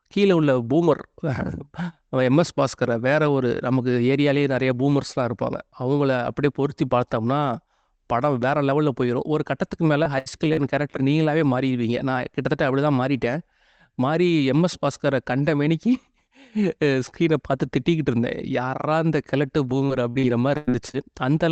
கீழே உள்ள boomer MS பாஸ்கரை வேறு ஒரு நமக்கு ஏரியாலேயே நிறைய பூமர்ஸ்லாம் இருப்பாங்க அவங்கள அப்படியே பொருத்தி பார்த்தோம்னா படம் வேறு லெவலில் போயிடும் ஒரு கட்டத்துக்கு மேலே ஹரிஷ் கல்யாண் கேரக்டர் நீங்களாகவே மாறிடுவீங்க நான் கிட்டத்தட்ட அப்படி தான் மாறிட்டேன் மாறி எம்எஸ் பாஸ்கரை கண்ட மேனிக்கு ஸ்க்ரீனை பார்த்து திட்டிக்கிட்டு இருந்தேன் யாரா இந்த கிழட்டு பூமர் அப்படிங்கிற மாதிரி இருந்துச்சு